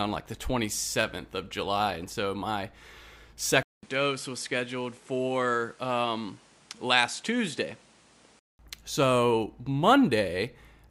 on like the 27th of July, and so my second dose was scheduled for um, last Tuesday. So Monday,